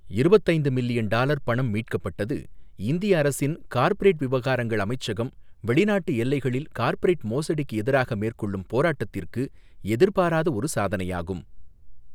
இருபத்து ஐந்து million dollar பணம் மீட்கப்பட்டது, இந்திய அரசின் கார்ப்பரேட் விவகாரங்கள் அமைச்சகம் வெளிநாட்டு எல்லைகளில் கார்ப்பரேட் மோசடிக்கு எதிராக மேற்கொள்ளும் போராட்டத்திற்கு எதிர்பாராத ஒரு சாதனையாகும்.